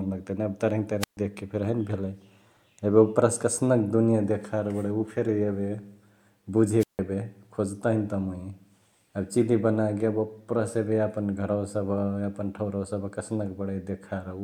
मन लगतई ना, तरही तरही देख्के फेरी हैने भेलई । एबे ओपरसे कसनक दुनिया देखार बडै उ फेरी एबे बुझेके खोजतहिं त मुइ । एबे चिल्ही बनाके एबे ओपरसे एबे यापन घरवा सभ यापन ठौरवा सभ कसनक बडै देखार,